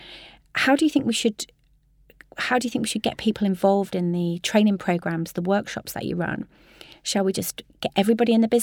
"How do you think we should how do you think we should get people involved in the training programs, the workshops that you run? Shall we just get everybody in the